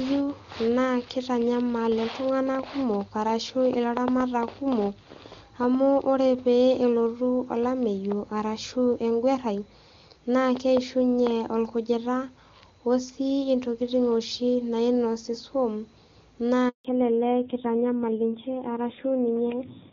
naa keitanyamal iltung'ana kumok, arashu ilairamatak kumok, amu ore pee elotu olameyu arashu enguarai naa keishuunye olkujita o oshi intokitin nainosi oshi iswam, naa kelelek eitanyamal ninche, arashu ninye